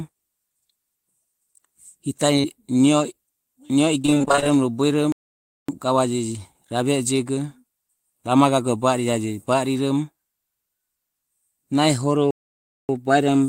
hitae nioi gemu bairomo ro bueromo gavaje rave e jego rama gagore ba arijajeje ba ariromo nahi horoho bairomo